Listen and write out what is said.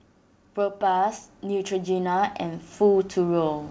Propass Neutrogena and Futuro